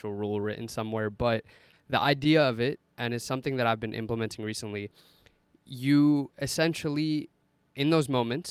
rule written somewhere, but the idea of it, and it's something that I've been implementing recently. You essentially, in those moments,